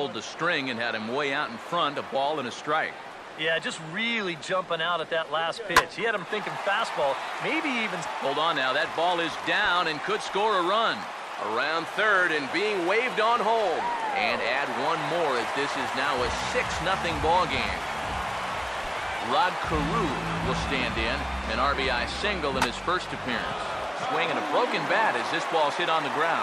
pulled the string and had him way out in front, a ball and a strike. Yeah, just really jumping out at that last pitch. He had him thinking fastball, maybe even... Hold on now, that ball is down and could score a run. Around third and being waved on home. And add one more as this is now a 6-0 ball game. Rod Carew will stand in, an RBI single in his first appearance. Swing and a broken bat as this ball's hit on the ground.